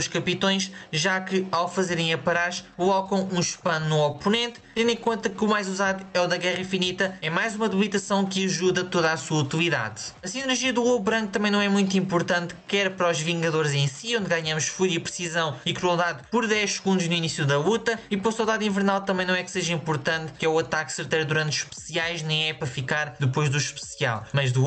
capitões, já que ao fazerem a paragem colocam um spam no oponente, tendo em conta que o mais usado é o da Guerra Infinita, é mais uma debilitação que ajuda toda a sua utilidade. A sinergia do Lobo Branco também não é muito importante, quer para os Vingadores em si, onde ganhamos fúria, precisão e crueldade por 10 segundos no início da luta, e para o Soldado Invernal também não é que seja importante, que é o ataque certeiro durante os especiais, nem é para ficar depois do especial. Mas do